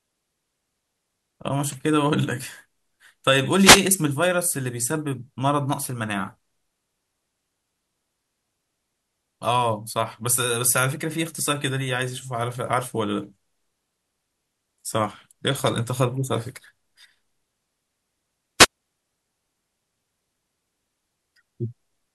اه مش كده بقول لك طيب قول لي ايه اسم الفيروس اللي بيسبب مرض نقص المناعة اه صح بس بس على فكرة في اختصار كده ليه عايز اشوف عارف عارفه ولا لا صح يخل انت خلبوص على فكرة